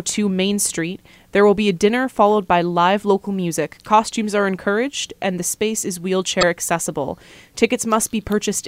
Main Street, there will be a dinner followed by live local music. Costumes are encouraged, and the space is wheelchair accessible. Tickets must be purchased